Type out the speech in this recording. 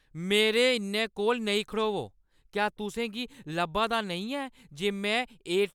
मेरे इन्ने कोल नेईं खड़ोवो ! क्या तुसें गी लब्भा दा नेईं ऐ जे में